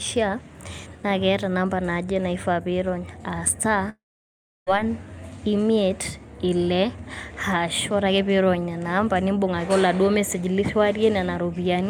nemeishia naa keeta namba naaje naifaa pee irony. Aaa star, ong`uan , imiet, ile hash . Ore ake pee irony nena namba nibung ake oladuo message lirriwarie nena rropiyiani